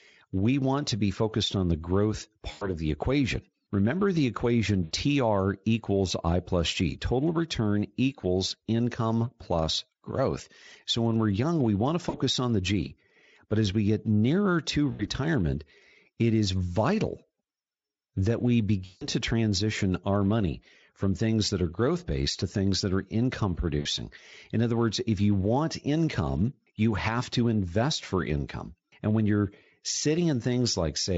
we want to be focused on the growth part of the equation. Remember the equation TR equals I plus G. Total return equals income plus growth. So when we're young, we want to focus on the G. But as we get nearer to retirement, it is vital that we begin to transition our money from things that are growth based to things that are income producing. In other words, if you want income, you have to invest for income. And when you're sitting in things like, say,